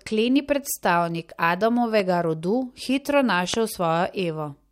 kleni predstavnik Adamovega rodu, hitro našel svojo Evo ...